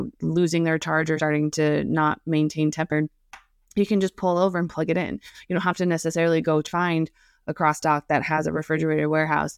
losing their charge or starting to not maintain temperature, you can just pull over and plug it in. You don't have to necessarily go try find a cross dock that has a refrigerator warehouse.